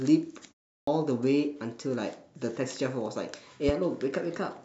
asleep all the way until like the taxi driver was like eh hello wake up wake up